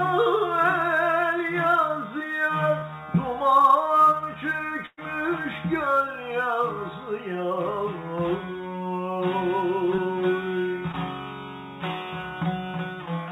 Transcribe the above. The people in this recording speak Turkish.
El